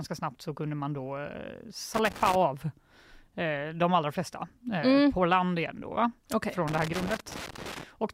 snabbt så kunde man då eh, släppa av eh, de allra flesta eh, mm. på land igen då, okay. från det här grundet. Och